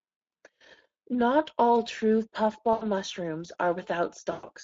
Not all true puffball mushrooms are without stalks.